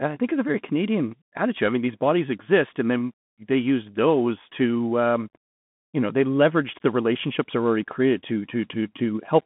and I think it's a very Canadian attitude. I mean, these bodies exist, and then they use those to, um, you know, they leveraged the relationships are already created to to to to help